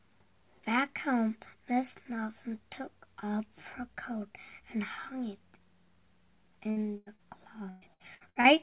Back home, Miss Nelson took off her coat and hung it in the closet right